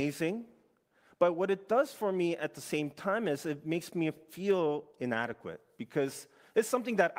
amazing, but what it does for me at the same time is it makes me feel inadequate because it's something that